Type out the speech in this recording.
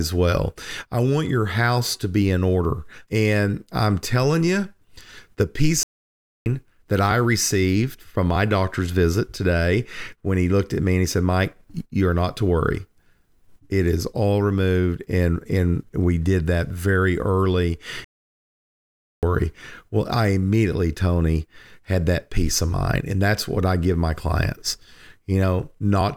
as well. I want your house to be in order. And I'm telling you, the peace that I received from my doctor's visit today when he looked at me and he said, Mike, you're not to worry. It is all removed, and and we did that very early, worry. Well, I immediately, Tony, had that peace of mind, and that's what I give my clients. You know, not